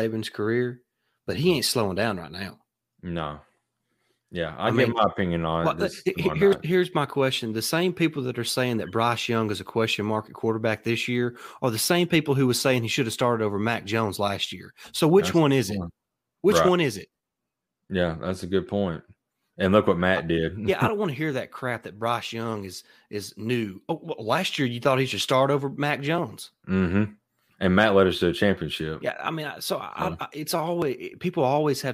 Saban's career, but he ain't slowing down right now. No. Yeah, I, I get mean, my opinion on well, this. Here's here's my question: the same people that are saying that Bryce Young is a question mark at quarterback this year are the same people who was saying he should have started over Mac Jones last year. So which that's one is it? Which right. one is it? Yeah, that's a good point. And look what Matt did. yeah, I don't want to hear that crap that Bryce Young is is new. Oh, well, last year you thought he should start over Mac Jones. Mm-hmm. And Matt led us to a championship. Yeah, I mean, so I, um, I, it's always people always have